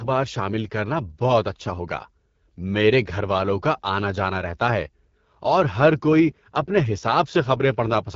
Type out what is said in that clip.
اخبار شامل کرنا بہت اچھا ہوگا! میرے گھر والوں کا آنا جانا رہتا ہے، اور ہر کوئی اپنے حساب سے خبریں پڑھنا پسند